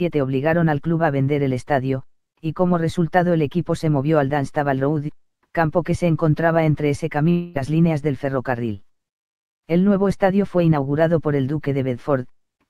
obligaron al club a vender el estadio, y como resultado el equipo se movió al Dunstable Road, campo que se encontraba entre ese camino las líneas del ferrocarril. El nuevo estadio fue inaugurado por el duque de Bedford,